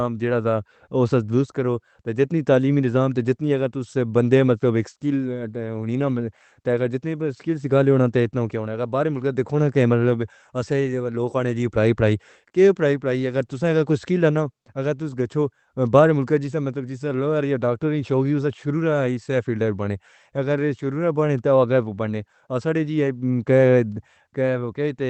جواز و سدحستہ کرو تا جتنی تعلیمی نظام تو جتنی اگر تس سے بندے مطلب ایک سکیل ہونی نہ ملے تاکہ جتنی بھی سکیل سیکھا لیوں نا تو اتنا ہی ہونا ہے کہ بارے ملک دیکھو نا کہ مطلب اسی جیسے لوگوں نے دی ہوئی پڑھائی پڑھائی کیوں پڑھائی پڑھائی اگر تساں کوئی سکیل نہ اگر تس گچھو بارے ملکہ جیسا مطلب جیسا لاڑیا ڈاکٹر نہیں شوقی اسے شروع نہیں آئی سے فیلڈ بنے اگر یہ شروع نہ بنے تو وہ اگے بنے اور ساڑے جی کہ کہ